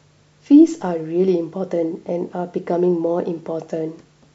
fees are really important and are becoming more important